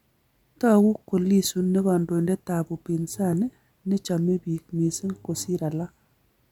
Tagu ko Lissu ne kandoindet ab upinsani ne chame biik missing kosir alaak